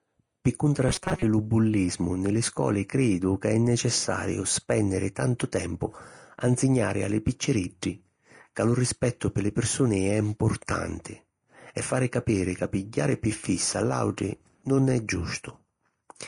Pi cuntrastari lu bullìsimu nni li scoli cridu ca è necessariu spènniri tantu tempu a nsignari a li picciriddi ca lu rispettu pi li pirsuni è mpurtanti e fari capiri ca pigghiari pi fissa a l’àutri nun è giustu.